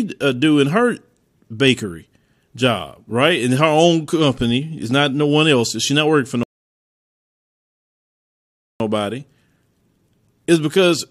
uh, do in her bakery job, right? In her own company. It's not no one else. She not working for nobody is because